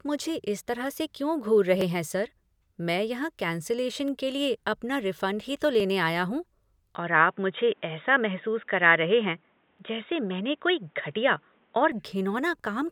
मुझे इस तरह से क्यों घूर रहे हैं सर? मैं यहाँ कैंसिलेशन के लिए अपना रिफंड ही तो लेने आया हूँ और आप मुझे ऐसा महसूस करा रहे हैं जैसे मैंने कोई घटिया और घिनौना काम